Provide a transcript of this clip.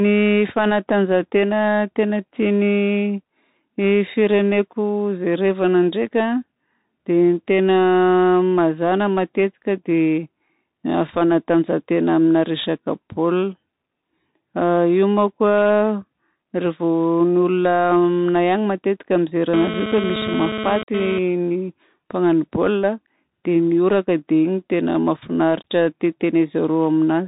Ny fanatanjahan-tena tena tian'ny fireneko jerevana ndraika de ny tena mazàna matetika dia ny fanatanjahan-tena aminahy resaka baolina. Io manko a revô ny olona aminay agny matetika mijery an'azy io ka misy mahafaty ny mpagnano baolina dia mihoraka. Dia iny no tena mahafinaritra iny tiatiana zareo aminazy.